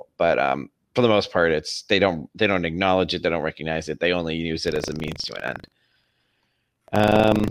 but um, for the most part, it's they don't they don't acknowledge it, they don't recognize it, they only use it as a means to an end. Um,